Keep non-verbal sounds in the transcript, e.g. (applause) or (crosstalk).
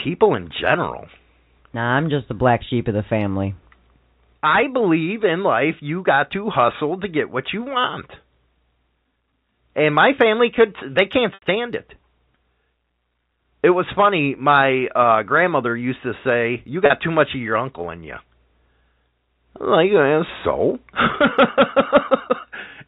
people in general. Nah, I'm just the black sheep of the family. I believe in life you got to hustle to get what you want. And my family could they can't stand it. It was funny, my uh, grandmother used to say, You got too much of your uncle in you. Like, so? (laughs)